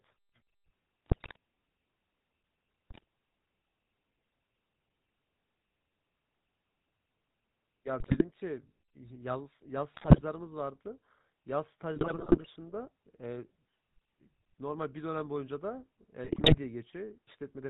Ya bizimki yaz, yaz stajlarımız vardı. Yaz stajlarının dışında e, Normal bir dönem boyunca da e, İME diye geçiyor. İşletmede